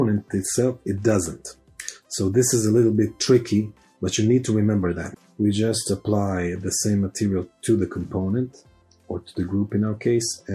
itself, it doesn't. So this is a little bit tricky but you need to remember that. We just apply the same material to the component, or to the group in our case,